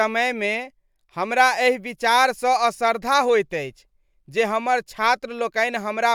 समयमे, हमरा एहि विचारसँ असरधा होइत अछि जे हमर छात्रलोकनि हमरा